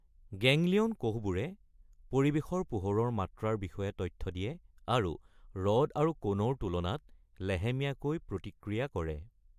Ganglion কোষবোৰে পৰিৱেশৰ পোহৰৰ মাত্ৰাৰ বিষয়ে তথ্য দিয়ে আৰু ৰড আৰু কণৰ তুলনাত লেহেমীয়াকৈ প্ৰতিক্ৰিয়া কৰে।